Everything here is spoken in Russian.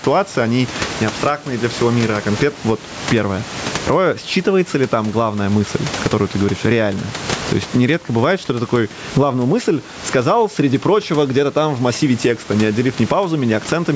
ситуации, они не абстрактные для всего мира, а конкретно вот первое. Второе, считывается ли там главная мысль, которую ты говоришь, реально. То есть нередко бывает, что ты такой главную мысль сказал, среди прочего, где-то там в массиве текста, не отделив ни паузами, ни акцентами,